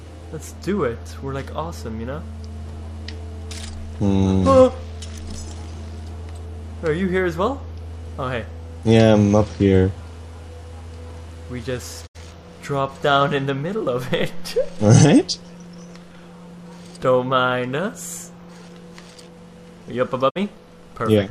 Let's do it. We're like awesome, you know? Hmm. Oh. Are you here as well? Oh, hey. Yeah, I'm up here. We just drop down in the middle of it. right? Don't mind us. Are you up above me? Perfect.